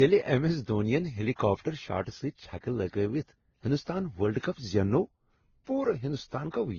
M. S Dhoni ین helicopter شاٹہٕ سۭتۍ چھکہٕ لگٲوِتھ ہندوستان ورلڈ کپ زیننوو، پورٕ ہندوستان گوو